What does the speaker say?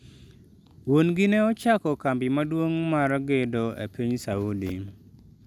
Wuon-gi ne ochako kambi maduong' mar gedo e piny Saudi.